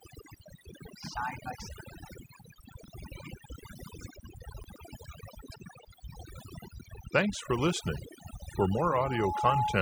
side by side with Him in our midst. Let's pray. Thanks for listening. For more audio content